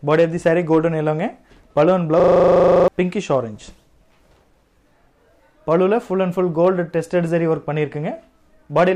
body of the sari golden எல்லோங்க balloon blouse pinkish orange பழுவில் full and full gold tested சரி work பண்ணியிருக்குங்க பாடியில்